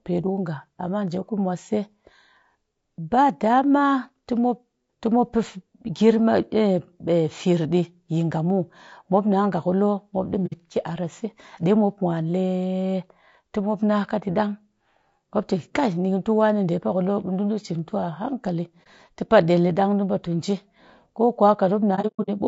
ɗii ku nga amma njep ku mwase ba dama tɨ mop pe girma firr ɗii yi nga muw mop na nga kulo mop ɗii met ki ar'ase ɗe mop mwanlee tɨ mop na ka ɗii dang mop tɨ kai nikɨntu ɗee pa kulo ɓetu cintu a hakali tɨpa ɗel ɗii ɗang ɗun pa nji ko kuwa kat mop na yi kuni ɓe